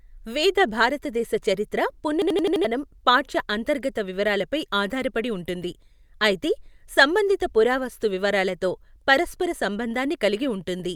వేద భారతదేశ చరిత్ర పునర్నిర్మాణం పాఠ్య అంతర్గత వివరాలపై ఆధారపడి ఉంటుంది, అయితే సంబంధిత పురావస్తు వివరాలతో పరస్పర సంబంధాన్ని కలిగి ఉంటుంది.